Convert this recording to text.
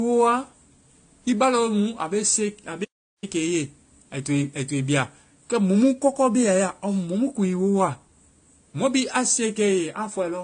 i wooa, i ba lɔɔ mu a be siiekɛ i ye ai ti to i bia. Kɛ, mɔmu kɔɔkɔɔ beya i ya, ɔɔ mɔmu kuŋ i wooa. Mɔ bi a siiekɛe i ye, aa fɔe lɔ,